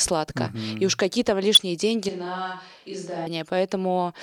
сладко. Uh-huh. И уж какие там лишние деньги на издание. Поэтому